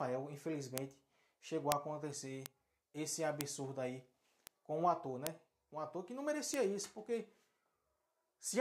Rafael, infelizmente chegou a acontecer esse absurdo aí com o um ator, né? Um ator que não merecia isso, porque se